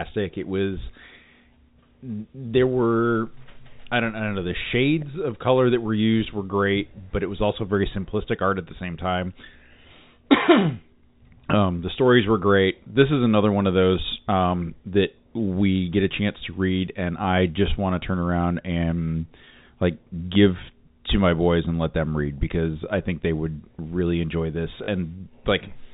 it was there were I don't, I don't know. The shades of color that were used were great, but it was also very simplistic art at the same time. um, the stories were great. This is another one of those um, that we get a chance to read, and I just want to turn around and like give to my boys and let them read because I think they would really enjoy this and like